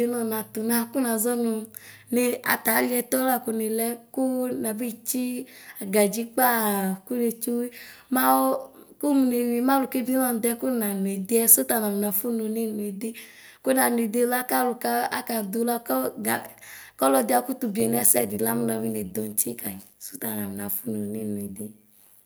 nɔ nʋnatʋna kʋnazɔ nʋ ni ataliɛ tɔlakʋnilɛ kʋ nabetsi agadzi kpaa kpaa kʋ netsi ʋwi maɔ kumu newi malʋ kebienɔ nʋ nʋdɛ kʋ nina nʋ idiɛ sʋta la naƒʋ nʋ ninʋ ζdi kʋ nanʋ idila kʋalʋ akadʋ la kɔga kɔlɔdi akʋtʋ bienɔ ɛsɛdi la mɛnɛ bi ʋedonti kayi sʋtala naƒʋnʋ ninʋ idi.